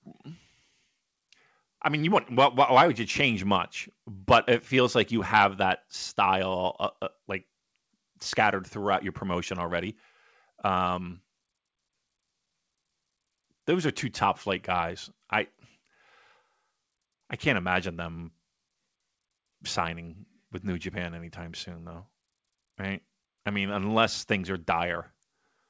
I mean, you want well, why would you change much? But it feels like you have that style uh, uh, like scattered throughout your promotion already. Um, those are two top flight guys. I I can't imagine them signing with New Japan anytime soon, though. Right? I mean, unless things are dire.